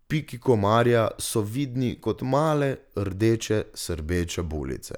Piki komarja so vidni kot male, rdeče, srbeče bulice.